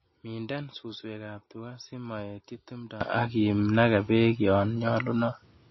Minden suswekab tuga simoetyi timdo ak inage beek yonnyolunot.